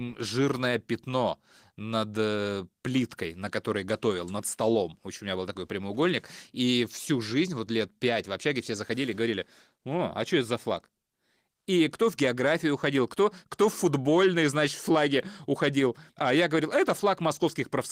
жирное пятно над э, плиткой, на которой готовил, над столом. В общем, у меня был такой прямоугольник. И всю жизнь, вот лет пять в общаге, все заходили и говорили, о, а что это за флаг? И кто в географию уходил, кто, кто в футбольные, значит, флаги уходил. А я говорил, это флаг московских